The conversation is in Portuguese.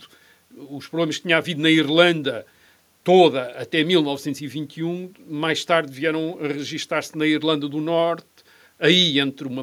os problemas que tinha havido na Irlanda toda até 1921, mais tarde vieram a registar-se na Irlanda do Norte, aí entre uma